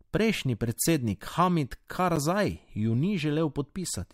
Prejšnji predsednik Hamid Karzaj ju ni želel podpisati.